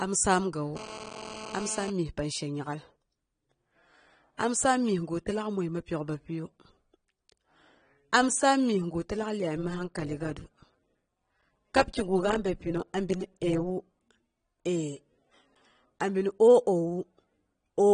am saamgawu, am saam nyes pang shi nyak'al am saam nyesgu ti lak mini mi pyok bapyiyu. Am saam nyegu to lak lyai mi hankai gatou. Kab kiga ga bin pinang abi ni əiwu əi, abini o'owu,